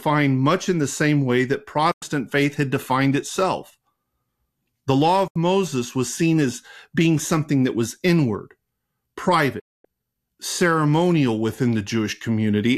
defined much in the same way that Protestant faith had defined itself. The law of Moses was seen as being something that was inward, private, ceremonial within the Jewish community.